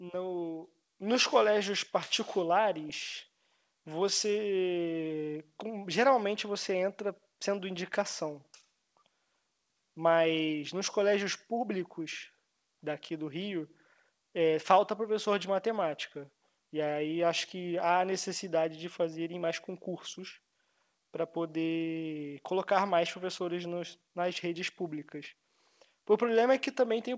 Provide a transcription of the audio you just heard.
no, nos colégios particulares, você com- geralmente você entra sendo indicação. Mas nos colégios públicos daqui do Rio, é, falta professor de matemática. E aí acho que há a necessidade de fazerem mais concursos para poder colocar mais professores nos- nas redes públicas. O problema é que também tem o